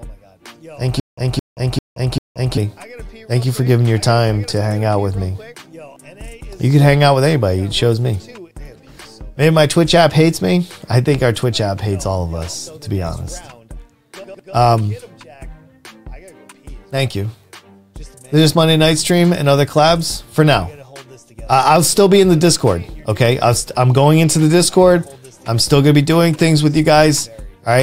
Thank you Thank you for giving your time to hang out with me. you could hang out with anybody. You chose me. Maybe my Twitch app hates me. I think our Twitch app hates all of us, to be honest. Um, thank you this Monday night stream and other collabs for now. I'll still be in the Discord, okay? i am going into the Discord. I'm still going to be doing things with you guys. All right.